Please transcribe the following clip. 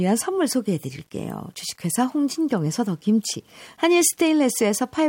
선물 소개해드릴게요. 주식회사 홍진경에서 더김치, 한일 스테인레스에서